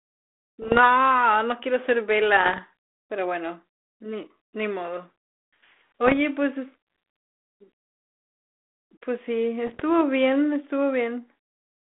No, no quiero ser vela. Pero bueno, ni, ni modo. Oye, pues, es- pues sí, estuvo bien, estuvo bien.